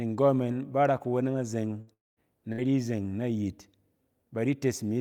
ni nggↄ min bar a kuweneng azeng nari zeng nayit ba di tes imi